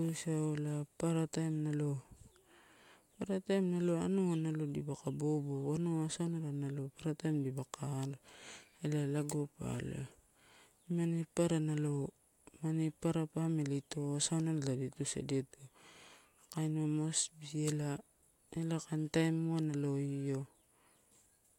tuisau ela papara taim nalo, papara taim nalo anua nalo dipaka boboua anua asaunala nalo papara taim nalo dipaka aloa. Lago pa aloaeu. Nimani papara nalo, nimani papara pamili ito asaunala tadi tusadiato. Kamua ela moresby ela, ela kain taimuai nalo io,